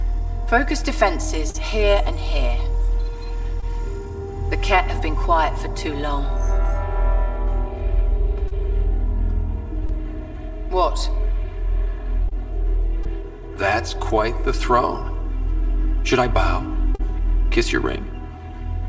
Focus defenses here and here. The Kett have been quiet for too long. What? That's quite the throne. Should I bow? Kiss your ring?